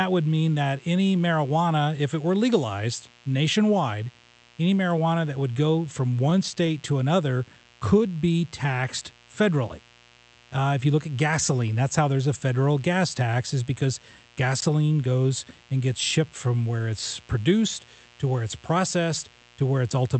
that would mean that any marijuana, if it were legalized nationwide, any marijuana that would go from one state to another could be taxed federally. Uh, if you look at gasoline, that's how there's a federal gas tax, is because gasoline goes and gets shipped from where it's produced to where it's processed to where it's ultimately